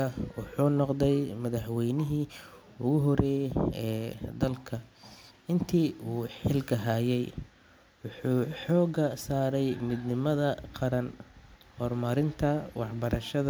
wuxuu noqday madaxweynihii ugu horreeyay ee dalka. Intii uu xilka hayay, wuxuu xoogga saaray midnimada qaran, horumarinta waxbarashada,